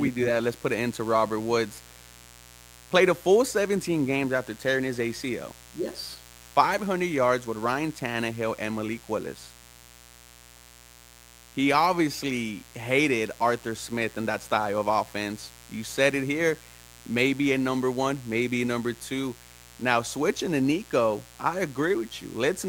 we do mm-hmm. that, let's put an end to Robert Woods. Played a full 17 games after tearing his ACL. Yes. 500 yards with Ryan Tannehill and Malik Willis he obviously hated Arthur Smith and that style of offense. You said it here, maybe a number one, maybe a number two. Now, switching to Nico, I agree with you. Let's